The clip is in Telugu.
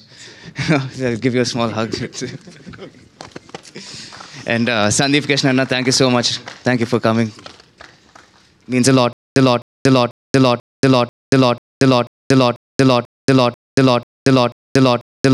give you small hug and Sandeep Krishna అన్న thank you so much thank you for coming means a lot గారు